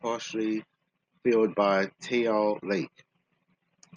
partially filled by Taal Lake.